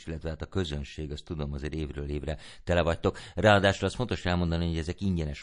illetve hát a közönség, azt tudom, azért évről évre tele vagytok. Ráadásul az fontos elmondani, hogy ezek ingyenes